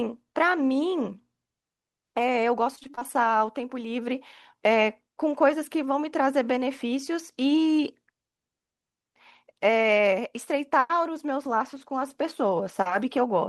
pra mim. É, eu gosto de passar o tempo livre, é, com coisas que vão me trazer benefícios é, estreitar os meus laços com as pessoas, sabe? Que eu gosto.